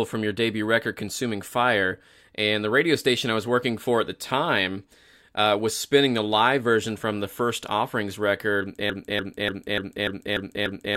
from your debut record, Consuming Fire. And the radio station I was working for at the time uh, was spinning the live version from the first offerings record, and